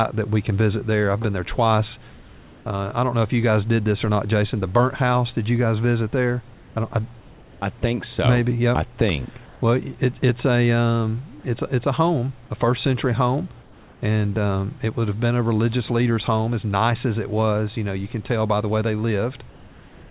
that we can visit there. I've been there twice uh, I don't know if you guys did this or not, Jason. The burnt house. Did you guys visit there? I don't. I, I think so. Maybe. Yeah. I think. Well, it, it's a um, it's it's a home, a first century home, and um, it would have been a religious leader's home, as nice as it was. You know, you can tell by the way they lived,